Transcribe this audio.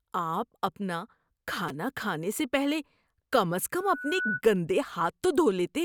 آپ اپنا کھانا کھانے سے پہلے کم از کم اپنے گندے ہاتھ تو دھو لیتے۔